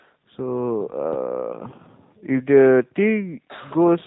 so uh if the thing goes